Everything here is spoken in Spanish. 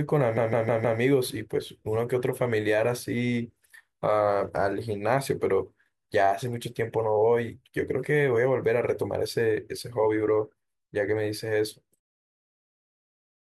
con amigos y pues uno que otro familiar así ah, al gimnasio, pero ya hace mucho tiempo no voy. Yo creo que voy a volver a retomar ese, ese hobby, bro, ya que me dices eso.